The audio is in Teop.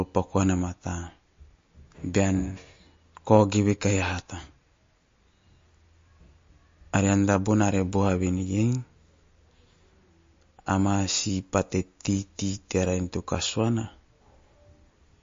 paku an a mata bean kao geve kahi a hata are anda bona are boha vene iei ama si pate teitei teara en teo gaguana,